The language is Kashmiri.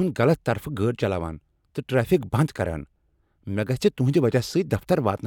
ہنٛد غلط طرفہٕ گٲڑۍ چلاوان تہٕ ٹریفک بنٛد کران؟ مےٚ گژھہ تہندِ وجہ سۭتۍ دفتر واتنس